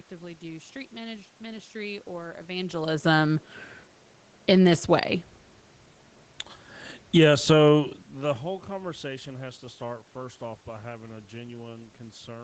effectively do street manage- ministry or evangelism in this way? Yeah, so the whole conversation has to start first off by having a genuine concern